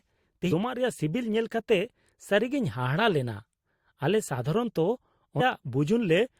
ᱛᱤᱦᱤᱧ ᱡᱚᱢᱟᱜ ᱨᱮᱭᱟᱜ ᱥᱤᱵᱤᱞ ᱧᱮᱞ ᱠᱟᱛᱮ ᱥᱟᱹᱨᱤᱜᱤᱧ ᱦᱟᱦᱟᱲᱟᱜ ᱞᱮᱱᱟ ᱾ᱟᱞᱮ ᱥᱟᱫᱷᱟᱨᱚᱱᱚᱛᱚ ᱨᱮᱭᱟᱜ ᱵᱩᱡᱩᱱ ᱞᱮ